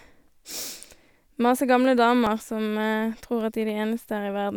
Masse gamle damer som tror at de er de eneste her i verden.